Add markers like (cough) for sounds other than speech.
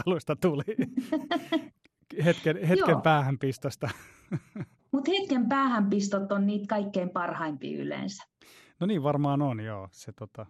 tuli. (laughs) hetken hetken päähän pistosta. (laughs) Mutta hetken päähänpistot on niitä kaikkein parhaimpia yleensä. No niin, varmaan on joo. Se tota,